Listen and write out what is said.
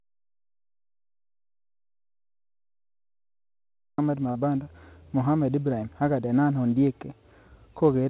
Abdullahi, Mohamed Mabanda, Mohamed Ibrahim ak Adenan Ondieki kogere